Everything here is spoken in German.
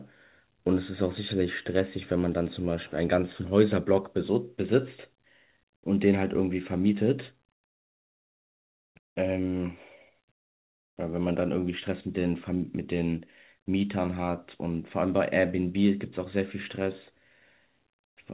Und es ist auch sicherlich stressig, wenn man dann zum Beispiel einen ganzen Häuserblock besu- besitzt und den halt irgendwie vermietet. Ähm, weil wenn man dann irgendwie Stress mit den, Verm- mit den Mietern hat und vor allem bei Airbnb gibt es auch sehr viel Stress,